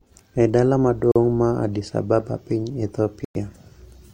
E dala maduong` ma Addis Ababa piny Ethiopia